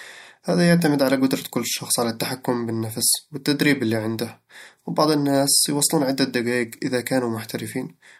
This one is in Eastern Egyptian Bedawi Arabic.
هذا يعتمد على قدرة كل شخص على التحكم بالنفس والتدريب اللي عنده، وبعض الناس يوصلون عدة دقايق إذا كانوا محترفين